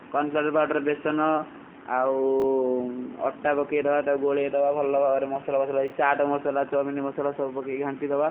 କଂଟଲାର ପାଟର ବେସନୋ। ଆଓ ଅଟା ପକେ ଦାଵା, ତବ ଗୋଲେ ଦାଵା, ଭଲଲା ଭାରେ ମସଲା ବସଲା, ଚାଟ ମସଲା। ଚୋମିନୀ ମସଲା, ସବ ପକେ ଗହନ୍ଚୀ ଦାଵା।